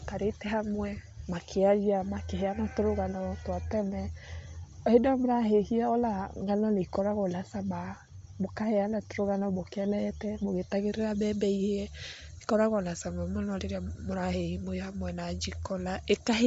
maikarĩte hamwe, makĩaria, makĩheana tũrũgano twa tene. O hĩndĩ ĩyo marahĩhia ona ng'ano nĩ ikoragwo na cama, mũkaheana tũrũgano mũkenete, mũgĩetagĩrĩra mbembe ihĩe. Ikoragwo na cama mũno rĩrĩa mũrahĩhi mwĩ hamwe na jiko, na ĩkahĩa